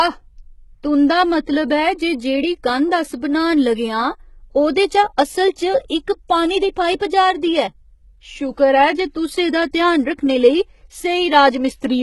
तुं'दा मतलब ऐ जे जेह्ड़ी कंध अस बनान लगे आं ओह्दे चा असल च इक पानी दी पाइप जा'रदी ऐ? शुकर ऐ जे तुस एह्दा ध्यान रक्खने लेई स्हेई राजमिस्त्री